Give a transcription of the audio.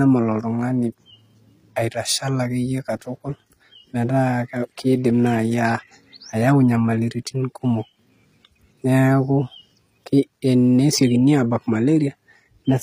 oltungani aitasha akeyie katukul metaa kidim nai ayau nyamalitin kumok neaku tenesiekini abak malaria